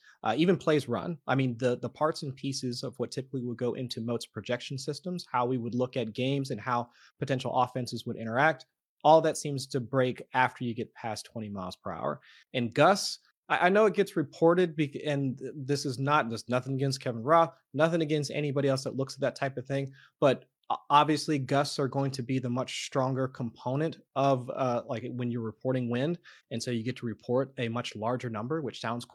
uh, even plays run. I mean, the the parts and pieces of what typically would go into Moat's projection systems, how we would look at games and how potential offenses would interact. All that seems to break after you get past 20 miles per hour. And Gus, I, know it gets reported, and this is not just nothing against Kevin Roth, nothing against anybody else that looks at that type of thing. But obviously gusts are going to be the much stronger component of uh, like when you're reporting wind and so you get to report a much larger number which sounds